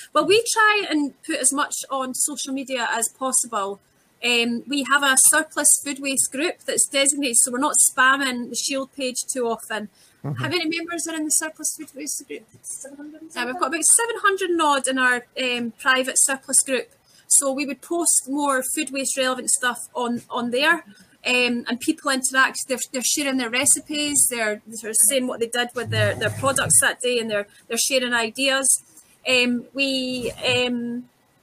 Well, we try and put as much on social media as possible. Um, we have a surplus food waste group that's designated, so we're not spamming the Shield page too often. Mm -hmm. How many members are in the surplus food waste group? Yeah, uh, we've got about 700 odd in our um, private surplus group. So we would post more food waste relevant stuff on, on there um, and people interact. They're, they're sharing their recipes. They're, they're saying what they did with their, their products that day, and they're they're sharing ideas. Um, we um,